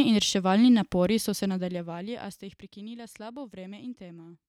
in reševalni napori so se nadaljevali, a sta jih prekinila slabo vreme in tema.